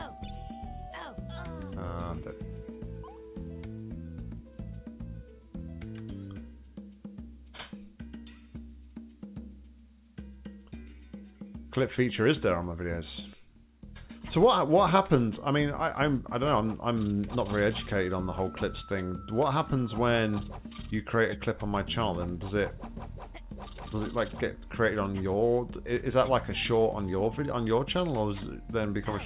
Ah, I'm dead. Clip feature is there on my videos. So what what happens? I mean, I, I'm I don't know. I'm I'm not very educated on the whole clips thing. What happens when you create a clip on my channel? Then does it does it like get created on your? Is that like a short on your video on your channel, or does it then become a